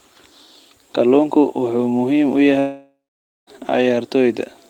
Kalluunku wuxuu muhiim u yahay cayaartoyda.